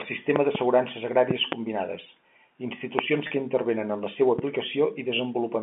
sistema d'assegurances agràries combinades: institucions que intervenen en la seua aplicació i desenvolupament.